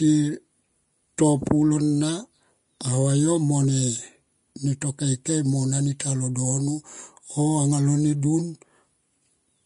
ti to pulo na auva yo mo ne to keikei mo nani talo dono oh anga lo ne dun